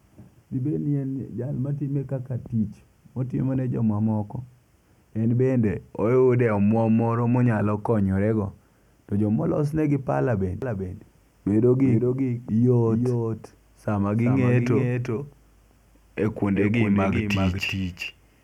dibed ni en jal matime kaka tich otimo ne jomamoko en bende oyude omwom moro monyalo konyore go. To jomolos ne gi pala bedo gi yot sama ging'eto e kuonde gi mag tich.